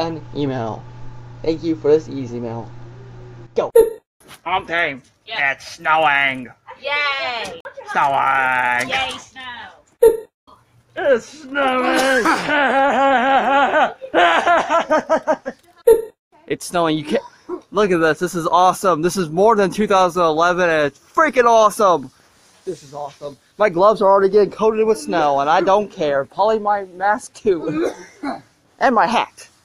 an email. Thank you for this easy mail. Home team. Yep. It's snowing. Yay! Snowing. Yay, snow. it's snowing. it's snowing. You can't. Look at this. This is awesome. This is more than 2011, and it's freaking awesome. This is awesome. My gloves are already getting coated with snow, and I don't care. Probably my mask too, and my hat.